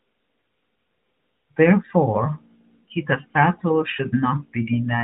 Therefore, Kitasato "should not be denied